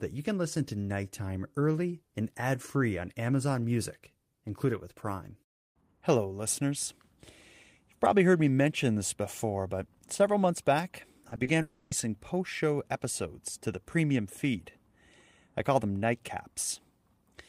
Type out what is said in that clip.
that you can listen to Nighttime early and ad free on Amazon Music. Include it with Prime. Hello, listeners. You've probably heard me mention this before, but several months back, I began releasing post show episodes to the premium feed. I call them nightcaps.